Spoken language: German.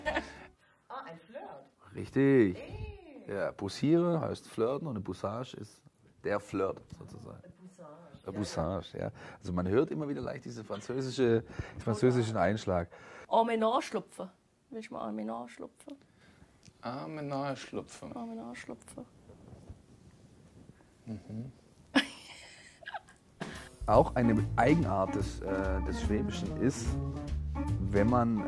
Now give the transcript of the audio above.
ah, ein Flirt. Richtig. Hey. Ja, Poussiere heißt flirten und eine Bussage ist der Flirt sozusagen. Boussage, äh, ja. Also man hört immer wieder leicht diesen französische, französischen Einschlag. Armenard schlupfen. Willst du mal Armenard schlupfen? Armenard schlupfen. Armenard schlupfen. Mhm. Auch eine Eigenart des, äh, des Schwäbischen ist, wenn man,